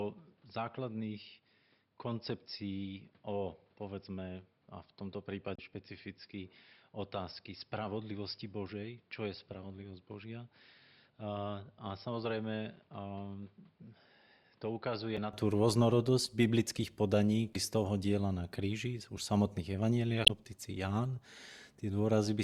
základných koncepcií o povedzme a v tomto prípade špecificky otázky spravodlivosti Božej, čo je spravodlivosť Božia. A, a samozrejme a, to ukazuje na tú rôznorodosť biblických podaní Kristovho diela na kríži, už v samotných evanieliach, synoptici Ján. Tie dôrazy by